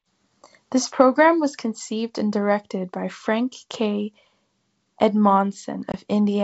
This program was conceived and directed by Frank K. Edmondson of Indiana